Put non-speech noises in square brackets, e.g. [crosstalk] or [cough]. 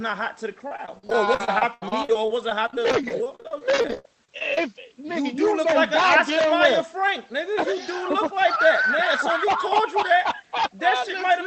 not hot to the crowd. Nah, or it wasn't hot to hot. me. Or it wasn't hot to nigga, was that? Nigga, if nigga, you, you, you look like an Oscar Mayer Frank, nigga. You do look like that, man. So if he called you that, that [laughs] shit might have